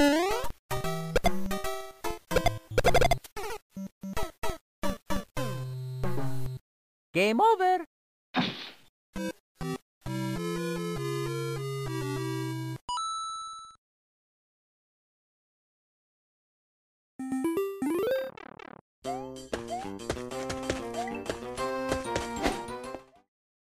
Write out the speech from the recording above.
Game over!